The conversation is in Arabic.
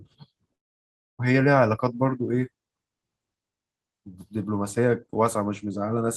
وهي ليها علاقات برضه إيه دبلوماسية واسعة مش مزعلة ناس